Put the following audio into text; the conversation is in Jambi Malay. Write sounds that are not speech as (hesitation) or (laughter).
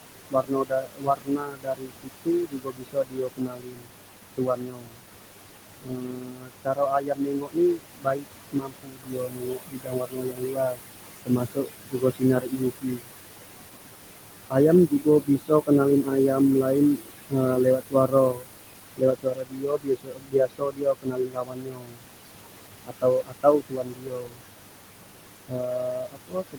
warno, nah dari situ biso jugo di kenal in tuan nyo. (hesitation) caro ayam nengok ni baik mampu dio nengok bidang warno yang luas termasuk jugo sinar uv, ayam jugo biso kenalin ayam lain (hesitation) lewat suaro, lewat suaro dio bia- biaso dio kenalin kawan nyo, atau atau tuan dio (hesitation) apo